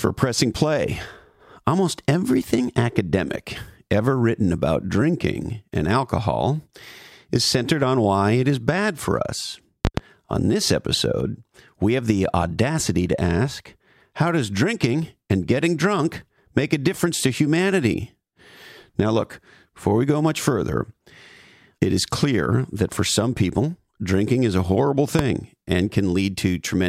for pressing play. Almost everything academic ever written about drinking and alcohol is centered on why it is bad for us. On this episode, we have the audacity to ask how does drinking and getting drunk make a difference to humanity? Now, look, before we go much further, it is clear that for some people, drinking is a horrible thing and can lead to tremendous